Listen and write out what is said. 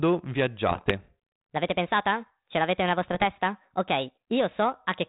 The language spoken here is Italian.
viaggiate. L'avete pensata? Ce l'avete nella vostra testa? Ok, io so a che